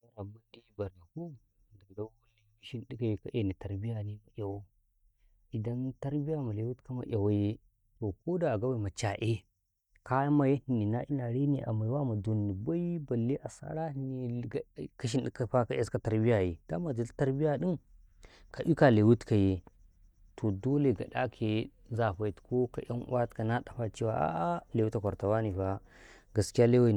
Dama ditoh shawarama mandi barakaw ndelau lewi shiɗikaye ka eni tarbiya maƙyawo idan tarbiyama lewi tikaw maƙyawoye toh koda a gobe ma cha'e ka maiyini na ina reni a maiwuma donnibai bare a tsarani ka shinɗikaw ka esuka tarbiyaye dama ditoh tarbiyaɗin ka ikaw a leyi tikawye toh dole gaɗakaye nzafe tuku ka 'yan uwa tuku na dafa lalle lewata kwarta wanefa jire lewanikam